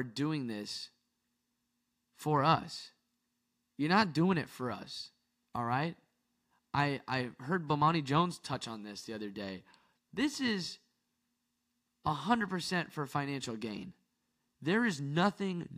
doing this for us. You're not doing it for us, all right? I, I heard Bomani Jones touch on this the other day. This is 100% for financial gain. There is nothing,